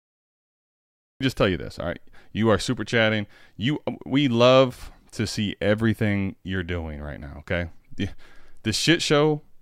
say. just tell you this. All right, you are super chatting. You, we love to see everything you're doing right now. Okay, the, the shit show.